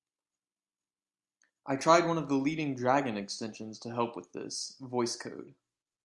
I tried one of the leading Dragon extensions to help with this, Voice Code.